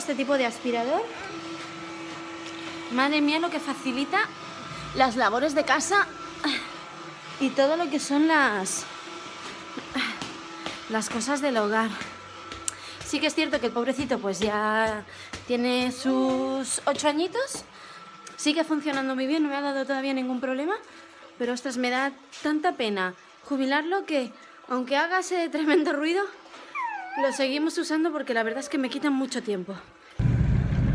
este tipo de aspirador. Madre mía, lo que facilita las labores de casa y todo lo que son las las cosas del hogar. Sí que es cierto que el pobrecito pues ya tiene sus ocho añitos, sigue funcionando muy bien, no me ha dado todavía ningún problema, pero ostras, me da tanta pena jubilarlo que aunque haga ese tremendo ruido, lo seguimos usando porque la verdad es que me quitan mucho tiempo.